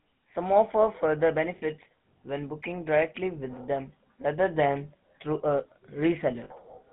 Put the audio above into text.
Some offer further benefits when booking directly with them rather than through a reseller.